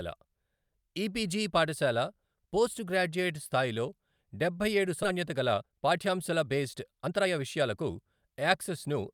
EPG పాఠసాల post graduate స్థాయిలో డబ్బైఏడు నాణ్యత గల పాఠ్యాంశాల బేస్డ్ అంతరాయ విషయాలకు యాక్సెస్ ని